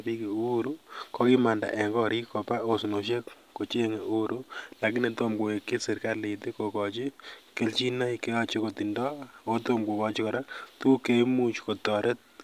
biik uhuru kokimandaa en korik kobaa osnosiek kocheng'ee uhuru lakini tom kowekyi serikalit kokochi kelchinoik cheyoche kotindoo ako tom kokochi kora tuguk cheimuch kotoret